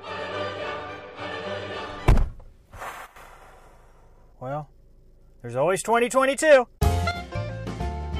Well, there's always 2022.